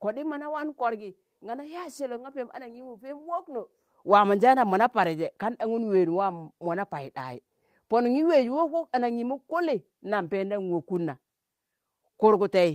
kọɗim mọ na wan kọrgị mona yaan selo ng̣a Pẹẹm anangimu Pẹẹm wokno, waamọnjaana mọ na Pari jẹ kan ɗaṇgụn weej waam mọ na Paiɗai Pọn ṇi weez wok- wok anaṇgimu kụlị ṇam Pẹndaṇ wọkụn na. kụrgụtẹi